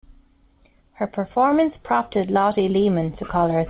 Her performance prompted Lotte Lehmann to call her